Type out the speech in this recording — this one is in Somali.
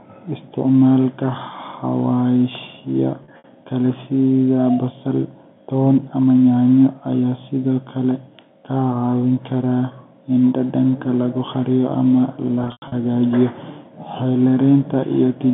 Isticmaalka xawaashyo kale sida basal, toon ama yaanyo ayaa sidoo kale kaa caawin kara in dhadhanka lagu qariyo ama la hagaajiyo. Xeeldheeraanta iyo